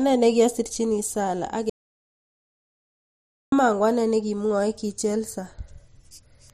Ane nikiyasirchini Salah ak kokomokoane nikwamwae, ki Chelsea.